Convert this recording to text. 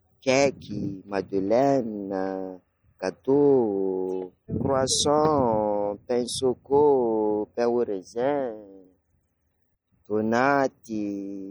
cake, madeleine, gateau, croissant, pain choco, pain au raisin, donaty,